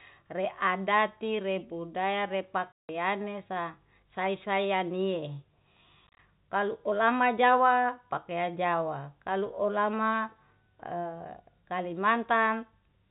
readati, rebudaya, repakeane sa sai saiyanie. Kalu olama jawa pakea jawa, kalau olama kalimantan